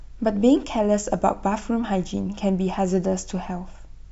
but being careless about bathroom hygiene can be hazardous to health